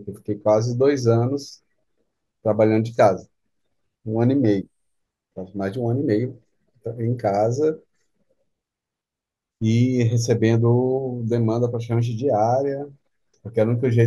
Eu fiquei quase dois anos trabalhando de casa, um ano e meio, quase mais de um ano e meio em casa e recebendo demanda praticamente diária, porque era o único jeito